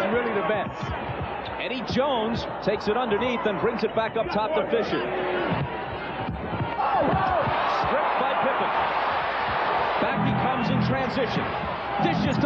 Eddie Jones takes it underneath and brings it back up top to Fisher. Stripped by Pippen. Back he comes in transition. Dishes to